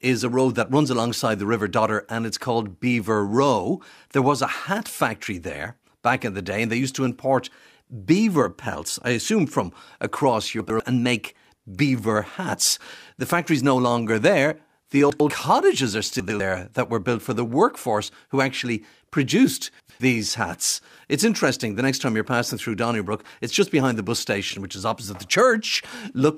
is a road that runs alongside the River Dodder and it's called Beaver Row. There was a hat factory there back in the day and they used to import beaver pelts, I assume from across Europe, and make beaver hats. The factory's no longer there. The old cottages are still there that were built for the workforce who actually produced these hats. It's interesting. The next time you're passing through Donnybrook, it's just behind the bus station, which is opposite the church. Look